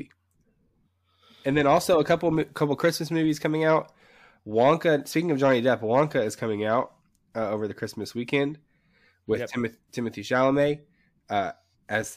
And then also a couple couple Christmas movies coming out. Wonka. Speaking of Johnny Depp, Wonka is coming out uh, over the Christmas weekend with yep. Timoth- Timothy Chalamet uh, as